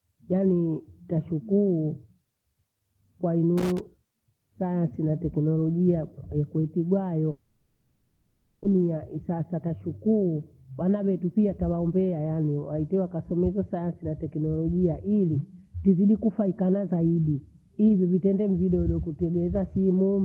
yaani tashukulu kwahilo sayansi na tekinolojia kukekei kubwayo. dunia isasa tashukuyu wana vetu pia tawaombea yaani, waite wakasomee hizo sayansi na tekinolojia ili tuzidi kufaika nazaidi. Hivi vitende mjidole ukutgeza simu maredioo udo